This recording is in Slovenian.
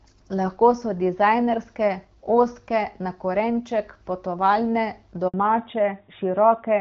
Lahko so dizajnerske, ozke, na korenček, potovalne, domače, široke